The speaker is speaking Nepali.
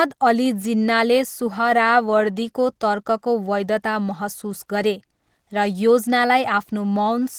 अली जिन्नाले सुहरावर्दीको तर्कको वैधता महसुस गरे र योजनालाई आफ्नो मौन